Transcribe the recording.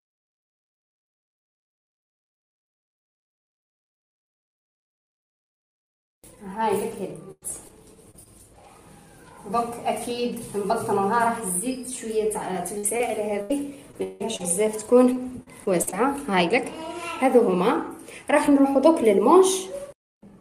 هاي كديت دونك اكيد نبطنوها راح نزيد شويه تاع توسع على هذه ما نديرهاش بزاف تكون واسعه هاي لك هذو هما راح نروحو دوك للمونش